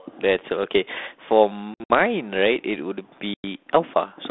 that's okay for mine right it would be Alpha so